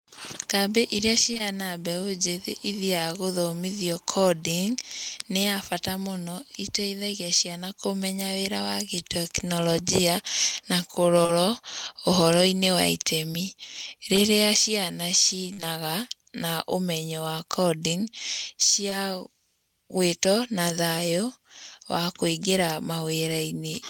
Kambĩ iria ciana mbeũ njĩthĩ ithiaga gũthomithio coding nĩ ya bata mũno, iteithagia ciana kũmenya wĩra wa gĩ teknolojia na kũrorwo ũhoro-inĩ wa itemi. Rĩrĩa ciana ciinaga na ũmenyo wa coding, cia gwĩtwo na thayũ wa kũingĩra mawĩra-inĩ